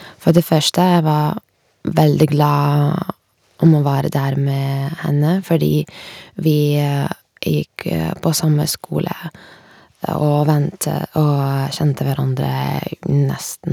For det første, jeg var veldig glad om å være der med henne, fordi vi gikk på samme skole og vente og kjente hverandre g nesten